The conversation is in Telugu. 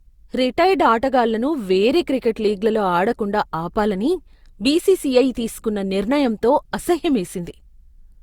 రిటైర్డ్ ఆటగాళ్లను వేరే క్రికెట్ లీగ్లలో ఆడకుండా ఆపాలని బీసీసీఐ తీసుకున్న నిర్ణయంతో అసహ్యమేసింది.